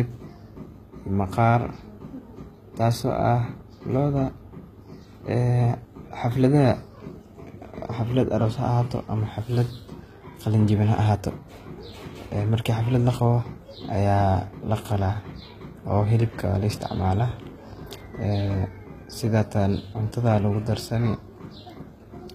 maqaar marka xaflad laqabo ayaa laqalaa oo hilibka la isticmaala